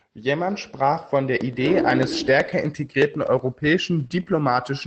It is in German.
Jemand sprach von der Idee eines stärker integrierten europäischen diplomatischen